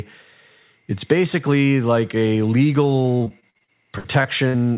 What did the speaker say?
it's basically like a legal protection